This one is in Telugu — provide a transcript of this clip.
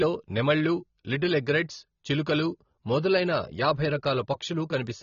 నెమళ్లు, లిటిల్ ఎగ్రెట్స్, చిలుకలు మొదలైన యాభై రకాల పక్షులు కనిపిస్తాయి.